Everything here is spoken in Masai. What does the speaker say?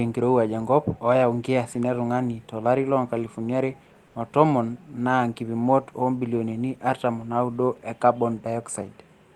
enkirowuaj enkop oyau nkiasin e tungani tolari loonkalusini are o tomon naa nkipimot oombilionini artam onaaudo e kabon dayoksaid.